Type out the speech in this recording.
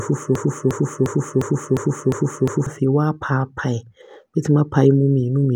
waapaepae, wobɛtumi apae pae mu mmienu